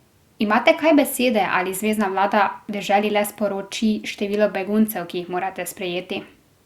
Imate kaj besede ali zvezna vlada deželi le sporoči število beguncev, ki jih morate sprejeti?